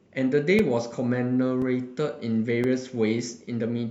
and the day was commemorated in various ways in the media